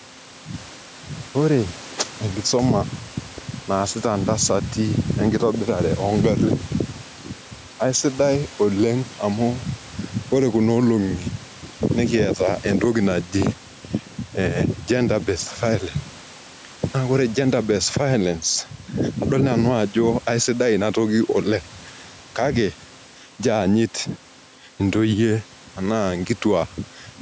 Ore enkisuma naasita ntasati enkitobirare oo garin, aisidai Oleng amu ore Kuna olong'i, nikiata entoki naji gender based violence naa adol nani ajo aisidai Ina toki oleng kake, nchoo eyanyit ntoyie anaa nkituak